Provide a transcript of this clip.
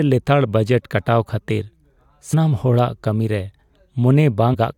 ᱞᱮᱛᱟᱲ ᱵᱟᱡᱮᱴ ᱠᱟᱴᱟᱣ ᱠᱷᱟᱹᱛᱤᱨ ᱥᱟᱱᱟᱢ ᱦᱚᱲᱟᱜ ᱠᱟᱹᱢᱤᱨᱮ ᱢᱚᱱᱮ ᱵᱟᱝ ᱞᱟᱜᱟᱜ